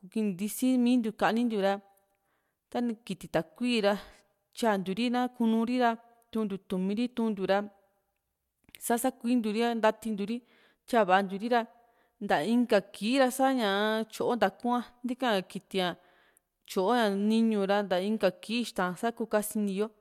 kiintiu ntisi mintiu kanintiu ra tani kiti takui ra tyantiu ri na kuunu ri ra tuntiu túumi ri tuntiu ra sa sá kuintiuri ra ntatentiu ri tyavantiu ri ra nta inka kii sa´ña tyoo ntaa´ku ha nti´ka kitia tyoo ña niñuu ra nta inka kii ixta´n sa kuu ksini yo